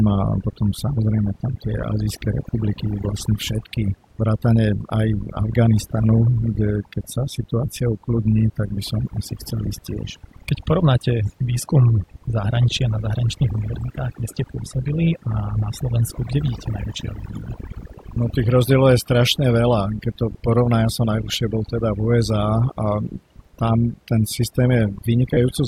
a potom samozrejme tam tie azijské republiky, vlastne všetky, vrátane aj Afganistanu, kde keď sa situácia ukludní, tak by som asi chcel ísť tiež. Keď porovnáte výskum zahraničia na zahraničných univerzitách, kde ste pôsobili a na Slovensku, kde vidíte najväčšie rozdiely? No tých rozdielov je strašne veľa. Keď to porovná, ja som najdlhšie bol teda v USA a tam ten systém je vynikajúco